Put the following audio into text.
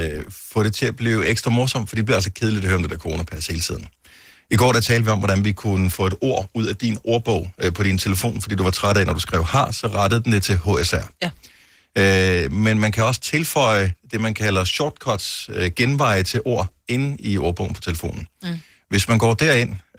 øh, få det til at blive ekstra morsomt, for det bliver altså kedeligt at høre om det der coronapas hele tiden. I går der talte vi om, hvordan vi kunne få et ord ud af din ordbog øh, på din telefon, fordi du var træt af, når du skrev har, så rettede den det til HSR. Ja. Øh, men man kan også tilføje det, man kalder shortcuts, øh, genveje til ord, inde i ordbogen på telefonen. Mm. Hvis man går derind